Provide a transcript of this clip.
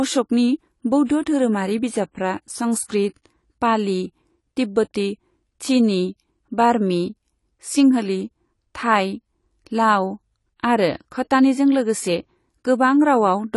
अश'कनि बौद्ध धोरोमारि बिजाबफ्रा संस्कृट, पाली, तिब्बती, चिनी, बार्मी, सिंहली, थाई, लाअ' आरो ख'टानीजों लागोसे गोबां रावआव